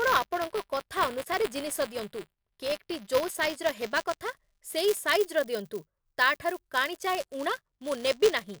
ଆପଣଙ୍କ କଥା ଅନୁସାରେ ଜିନିଷ ଦିଅନ୍ତୁ। କେକ୍‌ଟି ଯୋଉ ସାଇଜ୍‌ର ହେବା କଥା ସେଇ ସାଇଜ୍‌ର ଦିଅନ୍ତୁ, ତା'ଠାରୁ କାଣିଚାଏ ଊଣା ମୁଁ ନେବି ନାହିଁ।